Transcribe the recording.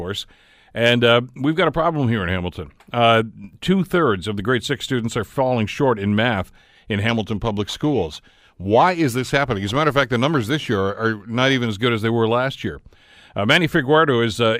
course. And uh, we've got a problem here in Hamilton. Uh, Two thirds of the grade six students are falling short in math in Hamilton public schools. Why is this happening? As a matter of fact, the numbers this year are, not even as good as they were last year. Uh, Manny Figueiredo is uh,